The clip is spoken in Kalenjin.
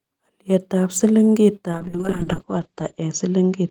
Alyetap silingiitap uganda ko ata eng' silingiitab